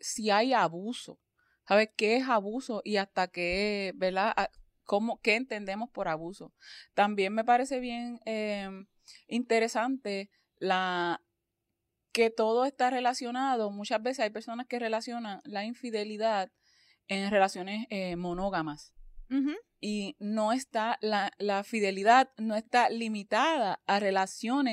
si hay abuso. ¿Sabes qué es abuso y hasta qué, ¿verdad? ¿Cómo, ¿Qué entendemos por abuso? También me parece bien em, interesante la que todo está relacionado. Muchas veces hay personas que relacionan la infidelidad en relaciones eh, monógamas. Y no está, la, fidelidad no está limitada a relaciones